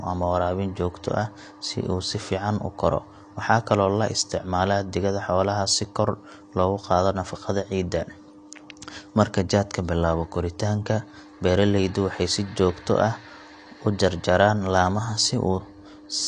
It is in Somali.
ama waraabin joogto ah si uu si fiican u koro. Waxaa kaloo la isticmaalaa digada xoolaha si kor loogu qaado nafaqada ciidda. Marka jaadka bilaabo koritaanka, beeraleydu waxay si joogto ah u jarjaraan laamaha si uu u